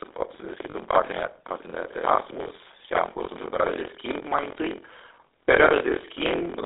să deschid un parteneriat, parteneriat Erasmus și am fost într-o perioadă de schimb mai întâi, perioada de schimb în